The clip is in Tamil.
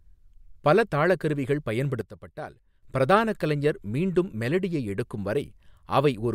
பல தாளக் கருவிகள் பயன்படுத்தப்பட்டால், பிரதான கலைஞர் மீண்டும் மெலடியை எடுக்கும் வரை அவை ஒரு